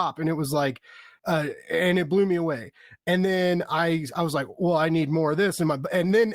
and it was like uh, and it blew me away. And then I I was like, well, I need more of this. And my and then